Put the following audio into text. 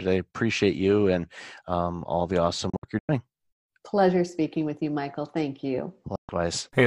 today. Appreciate you and um, all the awesome work you're doing. Pleasure speaking with you, Michael. Thank you. Likewise. Hey,